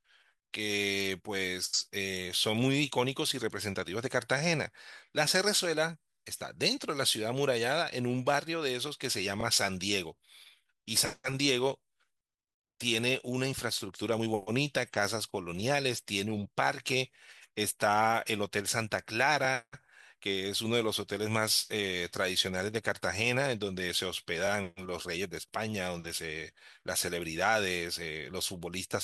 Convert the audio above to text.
que pues eh, son muy icónicos y representativos de Cartagena. La Cerrezuela está dentro de la ciudad amurallada en un barrio de esos que se llama San Diego. Y San Diego tiene una infraestructura muy bonita, casas coloniales, tiene un parque, está el Hotel Santa Clara, que es uno de los hoteles más eh, tradicionales de Cartagena, en donde se hospedan los reyes de España, donde se las celebridades, eh, los futbolistas